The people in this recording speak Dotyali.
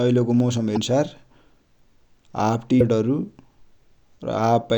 ऐल को मौसम अनुसार हाप टि सर्ट हरु, हाप